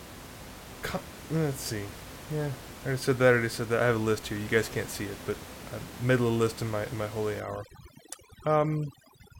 Com- Let's see. Yeah, I already said that. I already said that. I have a list here. You guys can't see it, but I made a list in my in my holy hour. Um,